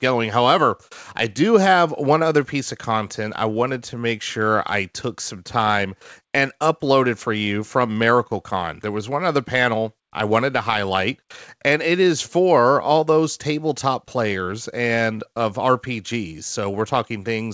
going. However, I do have one other piece of content I wanted to make sure I took some time and uploaded for you from MiracleCon. There was one other panel I wanted to highlight, and it is for all those tabletop players and of RPGs. So we're talking things